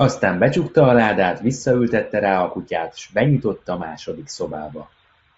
Aztán becsukta a ládát, visszaültette rá a kutyát, s benyitott a második szobába.